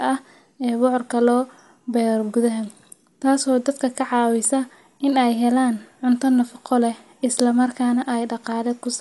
ah ee bocorka loo beero gudaha, taasoo dadka ka caawisa in ay helaan cunto nafaqo leh isla markaana ay dhaqaale